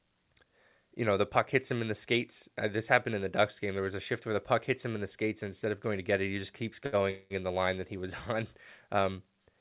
you know the puck hits him in the skates. Uh, this happened in the Ducks game. There was a shift where the puck hits him in the skates, and instead of going to get it, he just keeps going in the line that he was on. Um,